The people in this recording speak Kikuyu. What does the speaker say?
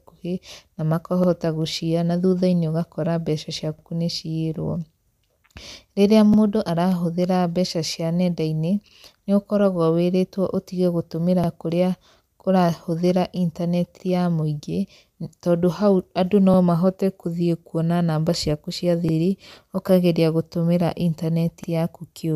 hakuhĩ na makahota gũciiya na thutha-inĩ ũgakora mbeca ciaku nĩ ciyirwo. Rĩrĩa mũndũ arahũthĩra mbeca cia nenda-inĩ, nĩ ũkoragwo wĩrĩtwo ũtige gũtũmĩra kũrĩa ũrahũthĩra intaneti ya mũingĩ tondũ hau andũ no mahote kũthiĩ kuona namba ciaku cia thiri ũkageria gũtũmĩra intaneti yaku